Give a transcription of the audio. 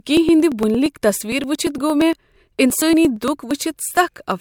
ترکی ہندِ بُنیلکۍ تصویر وٕچھتھ گوٚو مےٚ انسٲنی دۄکھ وچھتھ سخ